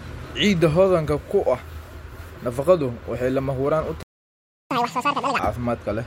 Ciidda hodanka ku ah nafaqadu waxay lama huraan u tahay wax-soo-saarka dalagga caafimaadka leh.